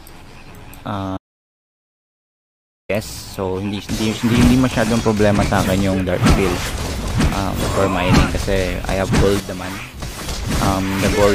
um, DS so hindi hindi, hindi, hindi masyadong problema sa akin yung dark field um, for mining kasi I have gold naman um, the gold